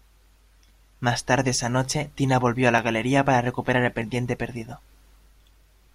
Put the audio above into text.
Más tarde esa noche, Tina volvió a la galería para recuperar el pendiente perdido.